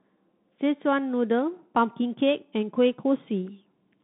Szechuan noodle pumpkin cake and Kueh Kosui